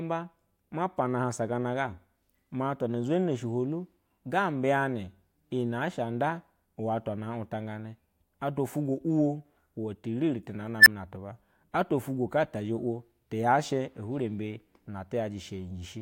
nea pana a hensa gana ga ma atwa na autangangane, atwa fogwo iwo iwe tenri tuna name natuba atwa tughez ta zhe iwo tiyashe ehurambe naatu iyaje shejishi